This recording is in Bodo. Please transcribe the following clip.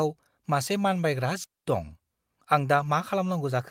मासे मानबायग्रा दं। आं दा मा खालामनांगौ जाखो,